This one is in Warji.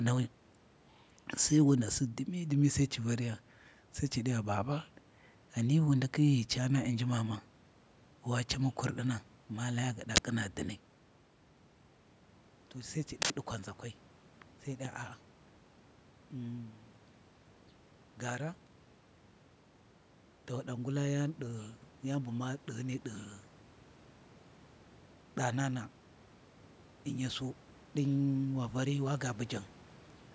nawi, sai Wunasi dimidimi ci Variya, sai ci ɗi va baba, ghani wu ndaki ghi cana Inji mama wa camu kurɗina ma laya khina dinai, to sai ci ɗi ɗi kwanʒakwai, sai ghi ɗi a’a gaara, ɗawa ɗa ngula yani danana, In ya so wa vari wa ga bujan